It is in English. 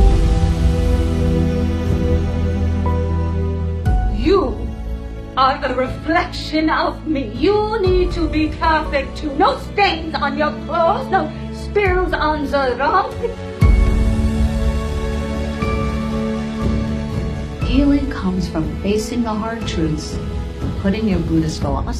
You are a reflection of me. You need to be perfect too. No stains on your clothes, no spills on the rug. Healing comes from facing the hard truths and putting your Buddhist